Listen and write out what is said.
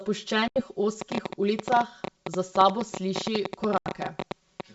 zapuščenih ozkih ulicah za sabo sliši korake.